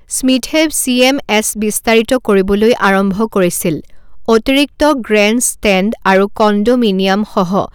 স্মিথে C M S বিস্তাৰিত কৰিবলৈ আৰম্ভ কৰিছিল অতিৰিক্ত গ্ৰেণ্ডষ্টেণ্ড আৰু কণ্ডোমিনিয়ামসহ